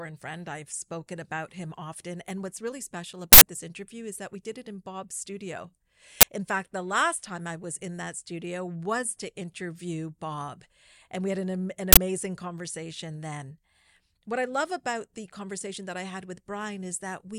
and friend. I've spoken about him often. And what's really special about this interview is that we did it in Bob's studio. In fact, the last time I was in that studio was to interview Bob, and we had an, an amazing conversation then what I love about the conversation that I had with Brian is that